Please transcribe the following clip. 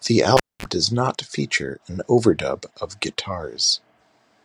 The album does not feature an overdub of guitars.